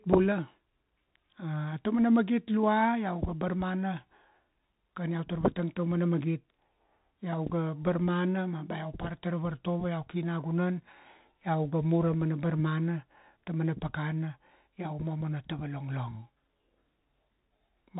bula. Taumana magit lua iau ga barmana, kan iau tar vatang taumana magit, iau ga barmana ma ba iau par tara vartovo iau ki nagunan, iau ga mur ra mana barmana tamana pakana, iau momo na tava longlong. Ba